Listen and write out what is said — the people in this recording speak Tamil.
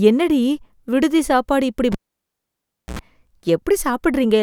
என்னடி, விடுதி சாப்பாடு இப்டி எப்டி சாப்டறீங்க